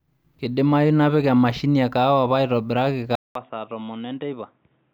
kidimayu nipik emashini ee kahawa paitobiraki kahawa saa tomon enteipa